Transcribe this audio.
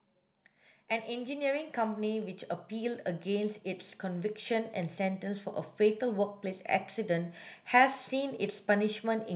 an engineering company which appealed against its conviction and sentence for a fatal workplace accident has seen its punishment